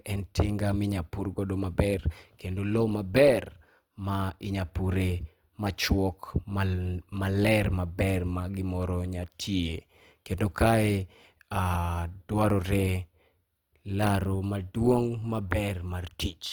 en tinga minyalo pur godo maber, kendo lo maber minyal pure machuok maler maber ma gimoro nya tie. Kendo kae, dwarore laro maduong' maber mar tich.